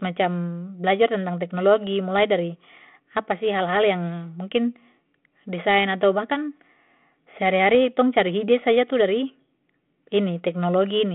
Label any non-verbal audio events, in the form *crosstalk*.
macam belajar tentang teknologi mulai dari *hesitation* hal hal yang mungkin desain ato bahkan sehari hari tong cari ide saja itu dari ini teknologi